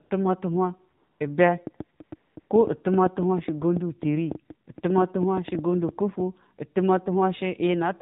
itɛmɛ tu hwn shi ugondu tiri, itɛmɛ tu hwn shɛ gondu okofwo, itɛma tu hwn sha iyi nɛ atwa